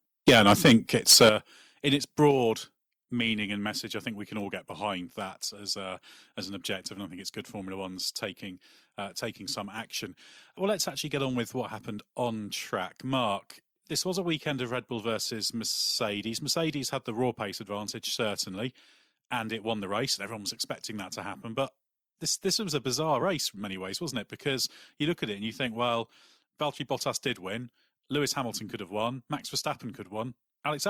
Yeah, and I think it's uh, in its broad meaning and message. I think we can all get behind that as a, uh, as an objective, and I think it's good Formula One's taking uh, taking some action. Well, let's actually get on with what happened on track, Mark. This was a weekend of Red Bull versus Mercedes. Mercedes had the raw pace advantage, certainly, and it won the race, and everyone was expecting that to happen. But this this was a bizarre race in many ways, wasn't it? Because you look at it and you think, well, Valtteri Bottas did win, Lewis Hamilton could have won, Max Verstappen could have won, Alex